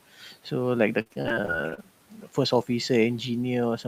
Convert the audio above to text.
so like the uh first officer engineer or